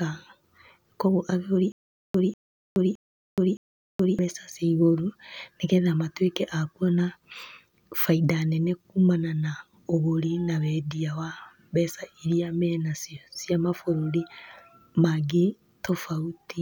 Koguo agũri mbeca cirĩ igũrũ nĩgetha matuĩke akuona, baida nene kumana na ũgũri na wendia wa mbeca iria menacio, cia mabũrũri mangĩ tofauti